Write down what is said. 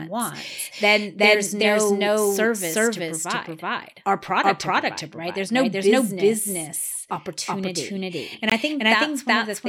wants, then there's no service to provide or product to provide, right? There's no business opportunity. And I think that's one of the